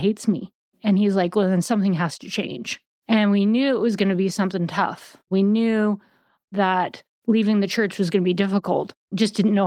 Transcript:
hates me. And he's like, Well, then something has to change. And we knew it was going to be something tough. We knew that leaving the church was going to be difficult, just didn't know